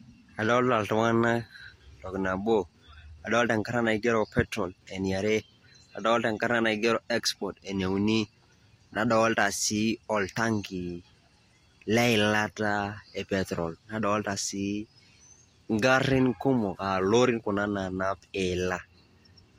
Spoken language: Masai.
Adolita iltung'ana ntoki naboo. Adolita enkairana naigeroo petrol enia are. Adolita enkairana naigeroo export enia uni. Nadolita si oltanki le laitaa e petrol .Nadolita sii gariin kumook a lorii kun nainaap elaa